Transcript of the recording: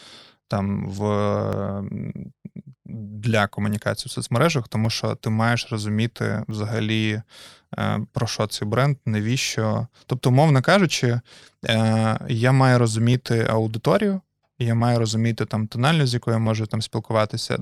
там в. Для комунікації в соцмережах, тому що ти маєш розуміти взагалі Е, про що цей бренд, навіщо. Тобто, умовно кажучи, е, я маю розуміти аудиторію. Я маю розуміти там тональність, з якою я можу там спілкуватися.